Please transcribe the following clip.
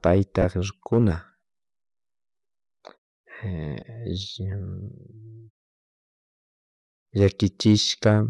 yanapayta rukuna yakichishka